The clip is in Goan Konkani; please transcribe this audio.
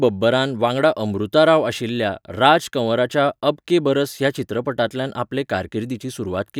बब्बरान, वांगडा अमृता राव आशिल्ल्या, राज कंवराच्या 'अब के बरस' ह्या चित्रपटांतल्यान आपले कारकिर्दीची सुरवात